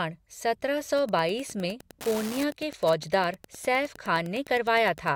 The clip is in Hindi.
सत्रह सौ बाईस में पूर्णिया के फौजदार, सैफ खान ने करवाया था।